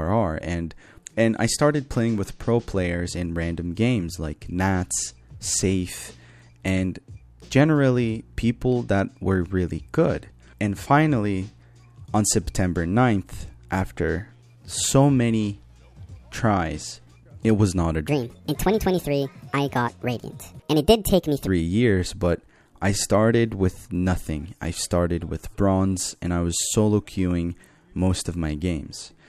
RR and and I started playing with pro players in random games like Nats, Safe, and generally people that were really good. And finally, on September 9th, after so many tries, it was not a dream. In 2023, I got Radiant. And it did take me three years, but I started with nothing. I started with bronze and I was solo queuing most of my games.